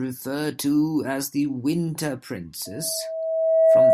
referred to as the "Winter Princess" from then